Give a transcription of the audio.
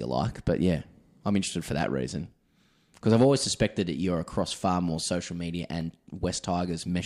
you like? But yeah, I'm interested for that reason because I've always suspected that you're across far more social media and West Tigers mes-